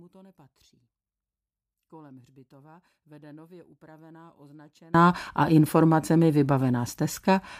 mu to nepatří. Kolem hřbitova vede nově upravená, označená a informacemi vybavená stezka